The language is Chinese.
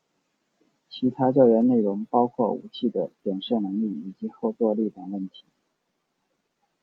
其他调研内容包括武器的点射能力以及后座力等问题。